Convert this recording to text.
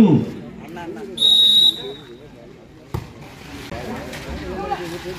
2.